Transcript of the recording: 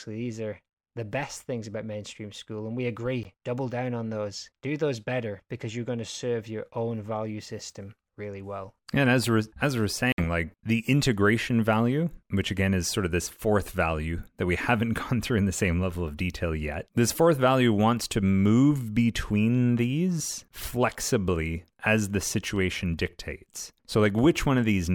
these are the best things about mainstream school, and we agree. Double down on those. Do those better because you're going to serve your own value system really well. And as we're, as we're saying, like the integration value, which again is sort of this fourth value that we haven't gone through in the same level of detail yet, this fourth value wants to move between these flexibly as the situation dictates. So, like, which one of these